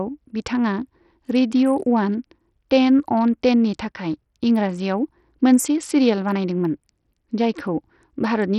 बिथाङा रेडिअ' उवान, ten on टेननि थाखाय इंराजिआव मोनसे सिरियेल बानायदोंमोन, जायखौ भारतनि